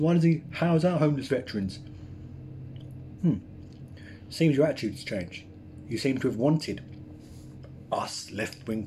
Why does he house our homeless veterans? Hmm. Seems your attitude's changed. You seem to have wanted us left wing